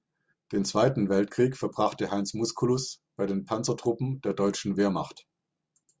Den Zweiten Weltkrieg verbrachte Heinz Musculus bei den Panzertruppen der deutschen Wehrmacht.